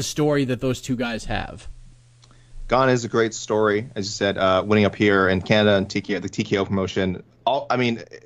story that those two guys have. Gane is a great story, as you said, uh, winning up here in Canada and TKO, the TKO promotion. All, I mean,